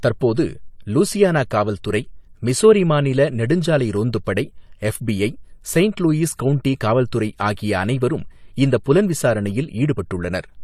தற்போது லூசியானா காவல் துறை, மிசோரி மாநில நெடுஞ்சாலை ரோந்துப் படை, எஃப்பிஐ, செயின்ட் லூயிஸ் கவுண்டி காவல் துறை ஆகிய அனைவரும் இந்தப் புலன்விசாரணையில் ஈடுபட்டுள்ளனர்.